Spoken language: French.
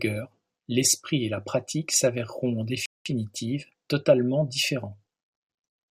l'esprit et la pratique s'avèreront en définitive totalement différents.